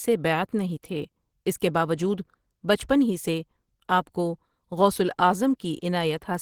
سے بیعت نہیں تھے اس کے باوجود بچپن ہی سے آپ کو غوث الاعظم کی عنایت